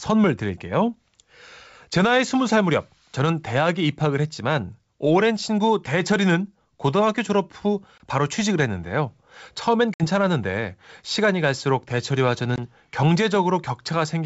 선물 드릴게요. 제 나이 20살 무렵 저는 대학에 입학을 했지만 오랜 친구 대철이는 고등학교 졸업 후 바로 취직을 했는데요. 처음엔 괜찮았는데 시간이 갈수록 대처이와 저는 경제적으로 격차가 생기기